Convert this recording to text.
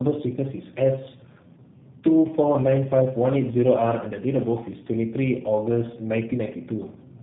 sequence IS S two four nine five one eight Zero R and Date of birth IS twenty three August nineteen ninety two